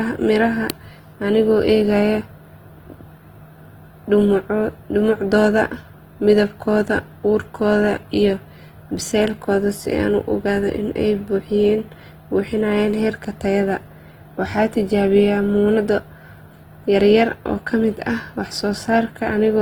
midhaha anigoo eegaya dhumucdooda, midabkooda, urkooda iyo biseylkooda si aan u ogaado in ay buuxinayaan heerka tayada. Waxaan tijaabiyaa muunado yar yar oo ka mid ah wax soo saarka anigoo